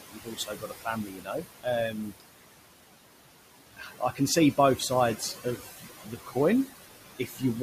you've also got a family, you know. Um, I can see both sides of the coin. If you